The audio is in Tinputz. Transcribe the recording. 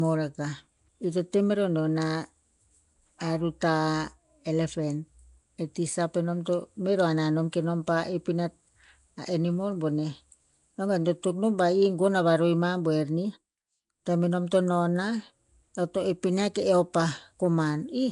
raka. I to temerona a rutah elephant, e tisa penom to meh a rah nanom kenom pa epina a animal boneh. Eo gen to tok no ba i gon ava roe ma buer nih. Tem enom to nonah, eo to epinia keo pa koman, i